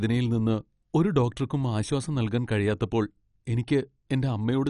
വേദനയിൽ നിന്ന് ഒരു ഡോക്ടർക്കും ആശ്വാസം നൽകാൻ കഴിയാത്തപ്പോൾ എനിക്ക് എന്റെ അമ്മയോട്